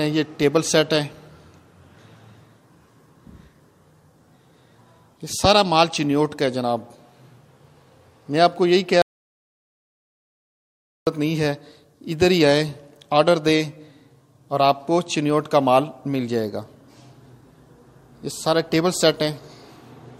हैं ये table set है ये सारा माल चिन्योट का है जनाब मैं आपको यही कह ज़रूरत नहीं है इधर ही आए ऑर्डर दें और आपको चिन्योट का माल मिल जाएगा ये सारे टेबल सेट हैं